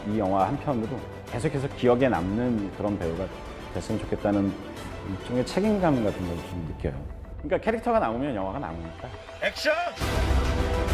이 영화 한 편으로 계속해서 기억에 남는 그런 배우가 됐으면 좋겠다는 일종의 책임감 같은 걸 좀 느껴요. 그러니까 캐릭터가 나오면 영화가 나오니까. 액션!